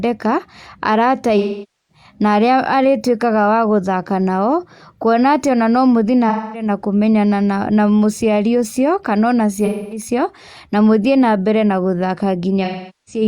gũthondeka arata na arĩa arĩtuĩkaga wa gũthaka nao, kwona atĩ no mũthiĩ na kũmenyana na aciari acio, kana ona ciana ocio, na mũthiĩ na mbere gũthaka nginya mĩciĩ-inĩ